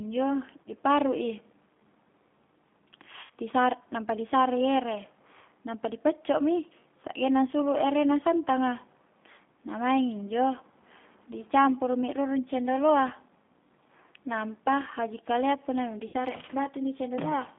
injo di paru'i di sa-nampa di sarei ere, nampa di pacco mi sakgenna ansulu erena santanga na maing injo di campuru mi akrurung cendoloa nampa haji kalia punna nu di sare es batu injo cendoloa